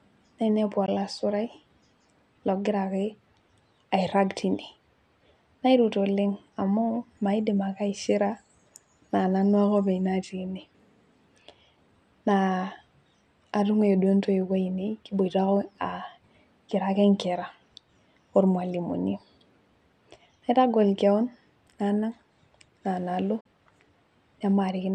nainepu olasurai logira ake airag tine. nairut oleng. amu maidim ake aishira, naa nanu ake openly natii ine. Naa atunguayie duo ntoiwuo ainei. kiboita oo aa kira ake nkera .ormualimuni. naitagol kewon nalo nemarikino